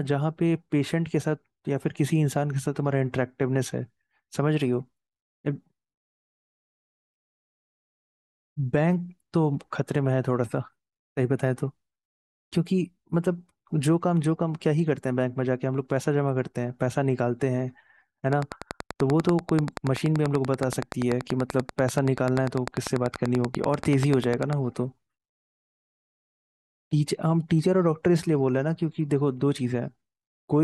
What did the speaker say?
जहाँ पे पेशेंट के साथ या फिर किसी इंसान के साथ हमारा इंटरेक्टिवनेस है समझ रही हो बैंक तो खतरे में है थोड़ा सा सही बताएं तो क्योंकि मतलब जो काम जो काम क्या ही करते हैं बैंक में जाके हम लोग पैसा जमा करते हैं पैसा निकालते हैं है ना तो वो तो कोई मशीन भी हम लोग को बता सकती है कि मतलब पैसा निकालना है तो किससे बात करनी होगी और तेजी हो जाएगा ना वो तो टीचर हम टीचर और डॉक्टर इसलिए बोल रहे हैं ना क्योंकि देखो दो चीजें हैं कोई